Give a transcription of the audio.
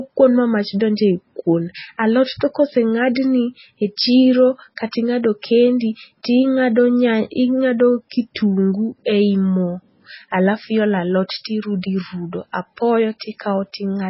kuono ma mach donje kuon, alot to kosenga'dni e chiro kata ingado kendi ti ingado nyanya ingado kitungu e yie mo alafu iolo alot tirudo irudorudo apoyo tikawo tinga'do